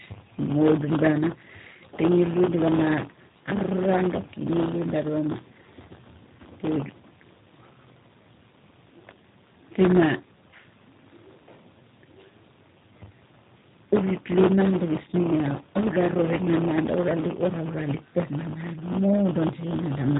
umo un dun btha na da ngi lu da chama arura doki ngi lu da athava ma ti van tima uthi tlu na da chasni a autha rovek nana da autha lik, autha lik rek nana da umo undon sam na da amar